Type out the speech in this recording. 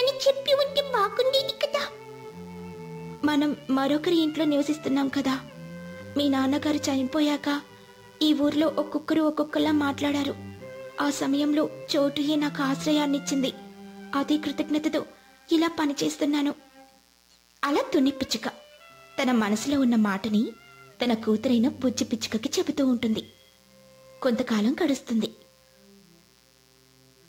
చెప్పి ఉంటే బాగుండేది కదా మనం మరొకరి ఇంట్లో నివసిస్తున్నాం కదా మీ నాన్నగారు చనిపోయాక ఈ ఊర్లో ఒక్కొక్కరు ఒక్కొక్కలా మాట్లాడారు ఆ సమయంలో చోటుయే నాకు ఆశ్రయాన్నిచ్చింది అది కృతజ్ఞతతో ఇలా పనిచేస్తున్నాను అలా తుని పిచ్చుక తన మనసులో ఉన్న మాటని తన కూతురైన బుజ్జి పిచ్చుకకి చెబుతూ ఉంటుంది కొంతకాలం గడుస్తుంది